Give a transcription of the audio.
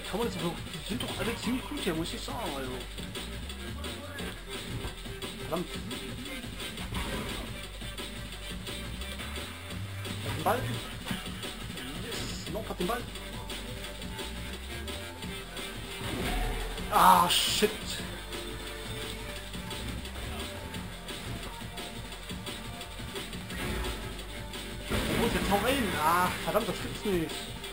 Thomas, die sind doch alle ziemlich gut hier, muss ich sagen. Also. Verdammt. Auf den Ball. Yes, noch auf den Ball. Ah, shit. Wo ist der noch rein. Ach, verdammt, das gibt's nicht